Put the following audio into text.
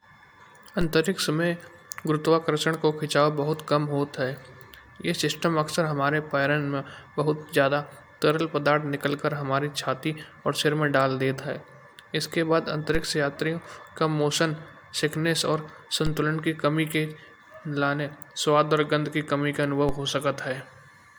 अंतरिक्ष में गुरुत्वाकर्षण को खिंचाव बहुत कम होता है। यह सिस्टम अक्सर हमारे पैरों में बहुत ज्यादा तरल पदार्थ निकालकर हमारे छाती और सिर में डाल देता है। इसके बाद अंतरिक्ष यात्री कम मोशन सिकनेस और संतुलन की कमी के कारण स्वाद और गंध की कमी का अनुभव हो सकता है।